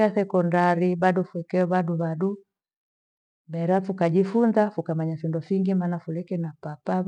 ya secondary bado feke vaduvadu merafu ukajifunza fukamanya findo fingi maana fuleke na papa